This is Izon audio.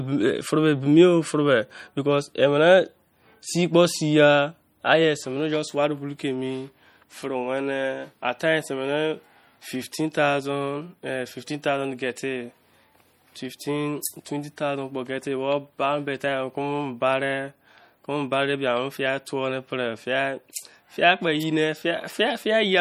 pe-ke ware bulo bo ke-mi frewene 15. 000 geei. 20. 000 kpo geti ba kumo tu bari. even